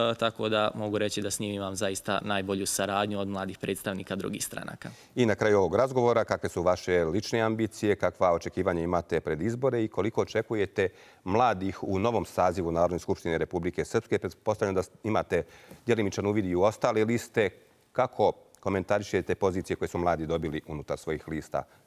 tako da mogu reći da s njim imam zaista najbolju saradnju od mladih predstavnika drugih stranaka. I na kraju ovog razgovora, kakve su vaše lične ambicije, kakva očekivanja imate pred izbore i koliko očekujete mladih u novom sazivu Narodne skupštine Republike Srpske? Predpostavljam da imate djelimičan uvid i u ostale liste. Kako komentarišete pozicije koje su mladi dobili unutar svojih lista?